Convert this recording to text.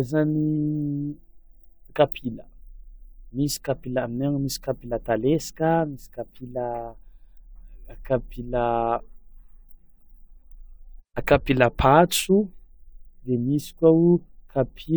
karazan'ny kapila, misy kapila aminay agny misy kapila talesaka, misy kapila kapila kapila patso de misy koa o